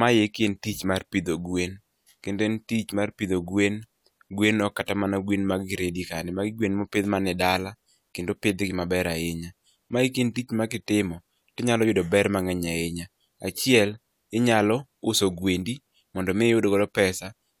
Maeki en tich mae pidho gwen kendo en tich mar pidho gwen ok kata mana gwen mag gredi kande magi gwen mopith mana e dala kendo pith gi maber ahinya, maeki en tich ma kitimo tinyalo yudo ber mang'eny ahinya, achiel inyalo uso gwendi mondo mi iyud godo pesa